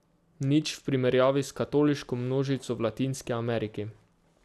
Nič v primerjavi s katoliško množico v Latinski Ameriki.